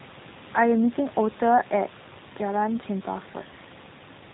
I am meeting Auther at Jalan Chempah first